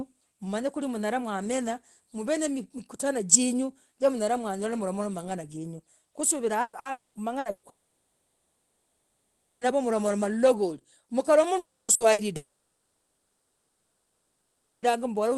mumany kuu. mramenya mve namikutano, vienu. kusuvira, manganah mlamomah. lulagoli. aka. molomakhu. luswahili,